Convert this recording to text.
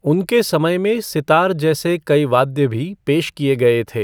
उनके समय में सितार जैसे कई वाद्य भी पेश किए गए थे।